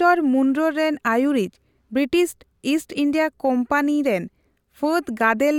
ᱢᱩᱱᱨᱳᱨ ᱨᱮᱱ ᱟᱭᱩᱨᱤᱡ British East India ᱠᱳᱢᱯᱟᱱᱤᱨᱮᱱ ᱯᱷᱟᱹᱫᱜᱟᱫᱮᱞ